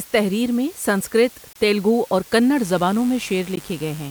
اس تحریر میں سنسکرت، تیلگو اور کنڑ زبانوں میں شعر لکھے گئے ہیں۔